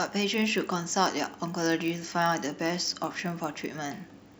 but patients should consult their oncologist to find out the best option for treatment